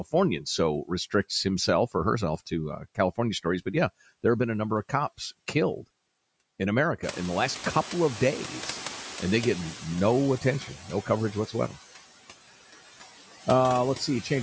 Californian, so restricts himself or herself to uh, California stories. But yeah, there have been a number of cops killed in America in the last couple of days, and they get no attention, no coverage whatsoever. Uh, let's see, change